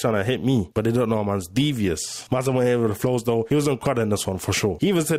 trying to hit me, but they don't know man's devious. Mazza went over the flows, though. He was not caught in this one, for sure. He even said